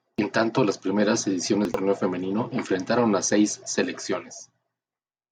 En tanto, las primeras ediciones torneo femenino enfrentaron a seis selecciones.